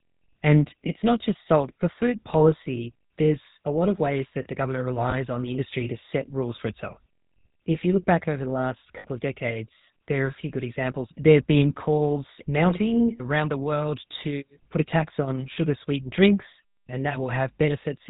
And it's not just salt. For food policy, there's a lot of ways that the government relies on the industry to set rules for itself. If you look back over the last couple of decades, there are a few good examples. There have been calls mounting around the world to put a tax on sugar sweetened drinks, and that will have benefits